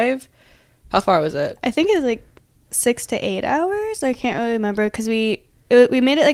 How far was it? I think it was like 6 to 8 hours. I can't really remember cuz we it, we made it like